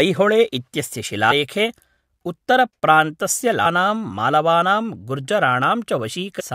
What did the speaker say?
ऐहोळे इत्यस्य शिलालेखे उत्तरप्रान्तस्य लाटानां, मालवानां, गुर्जराणां च वशीकरणम्